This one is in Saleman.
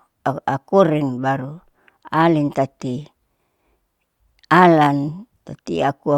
a akoren baru alin tati alan tati akuah